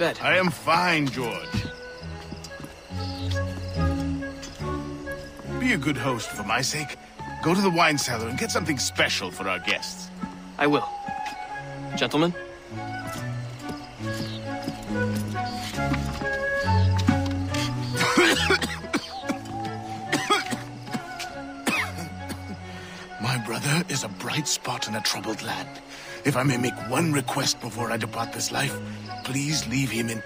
bed? I am fine, George. Be a good host for my sake. Go to the wine cellar and get something special for our guests. I will. Gentlemen? My brother is a bright spot in a troubled land. If I may make one request before I depart this life, please leave him in